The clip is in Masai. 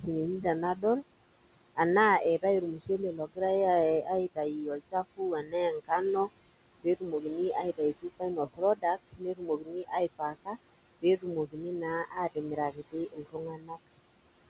mashinini tenadol enaa eetai ormushele logirai aitayu olchafu enaa ngano pee etumoki aitayutu final product pee etumokini aipaacka pee etumokini naa aatimirakiti iltung'anak.